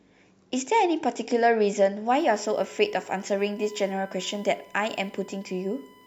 is there any particular reason why you are so afraid of answering this general question that I am putting to you